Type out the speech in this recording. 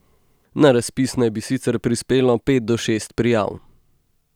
Na razpis naj bi sicer prispelo pet do šest prijav.